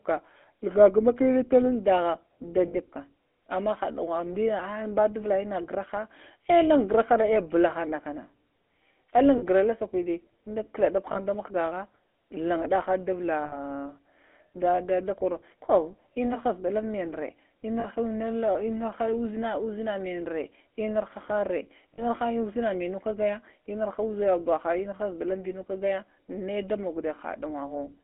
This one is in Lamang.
ghagamaha inə talaŋba jebe ka amah haɗawaha, ɗiya əuala ina gharaha, lingharahana ah bulahaŋ lahana, alingara lasəhuɗə, ɗa klaɗuh aŋ da mghgaha laŋnahanŋ davala dakoro kwo, innaha zuɗalən manira ənahare ushina mainire, ənahar ha huŋre ənuharaha uzina manə kaya ya, inu harah uzinə, manerə, halnuha zaɗalumɓunu ka gaya, ɗamugulo, ah hanɗawəvowo,